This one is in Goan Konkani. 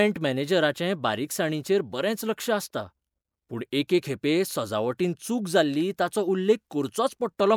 इव्हेंट मॅनेजराचें बारीकसाणींचेर बरेंच लक्ष आसता. पूण एके खेपे सजावटींत चूक जाल्ली ताचो उल्लेख करचोच पडटलो